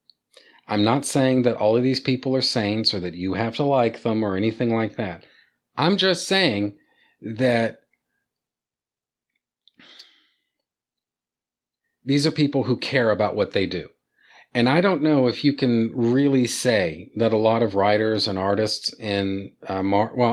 I'm not saying that all of these people are saints or that you have to like them or anything like that. I'm just saying that these are people who care about what they do. And I don't know if you can really say that a lot of writers and artists in uh, Mar- well,